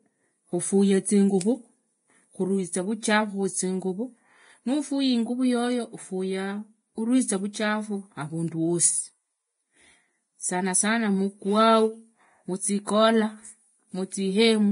khufuira zinguru. kharuriza vuchafu khuzinguru. nufuyi inguru yoyo uharuriza vuchafu avundu wosi. sana sana umwazikola muzihimu